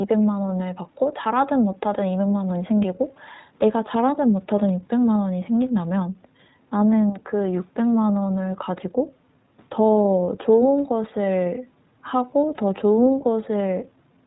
200만 원을 받고 잘하든 못하든 200만 원이 생기고 내가 잘하든 못하든 600만 원이 생긴다면 나는 그 600만 원을 가지고 더 좋은 것을 하고 더 좋은 것을